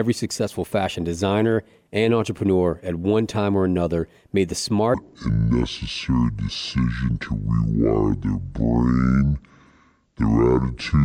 every successful fashion designer and entrepreneur at one time or another made the smart and necessary decision to rewire their brain, their attitude,